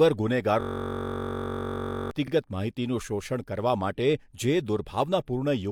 ગુનેગારો વ્યક્તિગત માહિતીનું શોષણ કરવા માટે જે દુર્ભાવનાપૂર્ણ